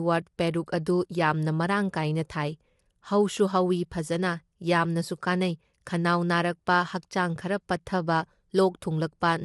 ꯄꯦꯔꯨꯛ ꯑꯗꯨ ꯌꯥꯝꯅ ꯃꯔꯥꯡ ꯀꯥꯏꯅ ꯊꯥꯏ, ꯍꯧꯁꯨ ꯍꯧꯢ ꯐꯖꯅ, ꯌꯥꯝꯅꯁꯨ ꯀꯥꯟꯅꯩ ꯈꯅꯥꯎ ꯅꯥꯔꯛꯄ ꯍꯛꯆꯥꯡ ꯈꯔ ꯄꯠꯊꯕ ꯂꯣꯛ ꯊꯨꯡꯂꯛꯄ